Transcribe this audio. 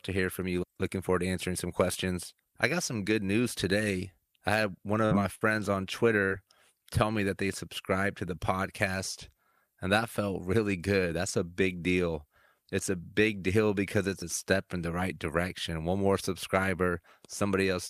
to hear from you. Looking forward to answering some questions. I got some good news today. I had one of my friends on Twitter tell me that they subscribed to the podcast, and that felt really good. That's a big deal. It's a big deal because it's a step in the right direction. One more subscriber, somebody else